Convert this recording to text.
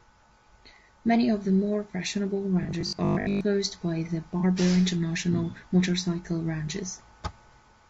Many of the more fashionable ranges are influenced by the "Barbour International" motorcycling ranges.